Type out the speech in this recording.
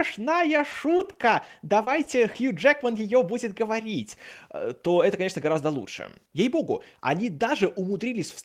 смешная шутка, давайте Хью Джекман ее будет говорить, э, то это, конечно, гораздо лучше. Ей-богу, они даже умудрились